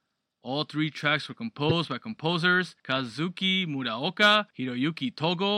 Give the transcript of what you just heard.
All three tracks were composed by composers Kazuki Muraoka, Hiroyuki Togo,